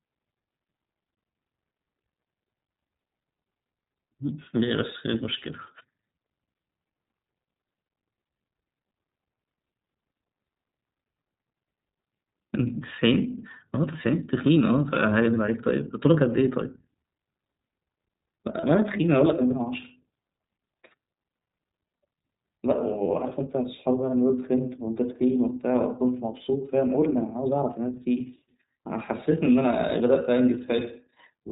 ليه بس إيه المشكلة؟ تسعين؟ أه تسعين تخين أه هيكدب عليك طيب قلت له قد إيه طيب؟ ما أنا تخين أقول لك مية وعشرة لا وعارف انت الصحاب بقى لما يقولوا تخنت وانت تخين وبتاع واكون في مبسوط فاهم قول لي انا عاوز اعرف ان انت فيه انا حسيت ان انا بدات انجز فاهم